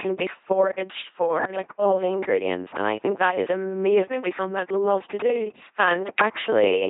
can be foraged for, like all the ingredients. And I think that is amazing. It'd be something I'd love to do. And actually,